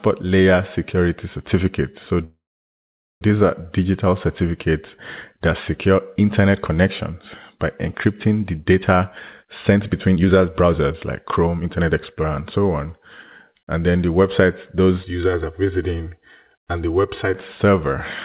layer security certificate. So these are digital certificates that secure internet connections by encrypting the data sent between users' browsers like Chrome, Internet Explorer, and so on. And then the websites those users are visiting and the website server